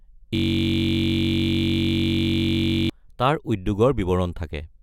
তাৰ উদ্যোগৰ বিৱৰণ থাকে।